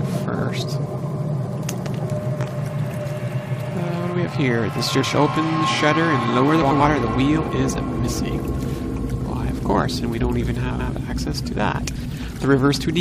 first. Uh, what do we have here? This should open the shutter and lower the water. The wheel is missing. Why, of course, and we don't even have access to that. The river is too